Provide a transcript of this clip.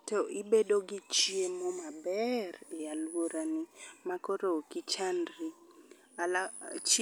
to ibedo gi chiemo maber e alworani makoro ok ichandri.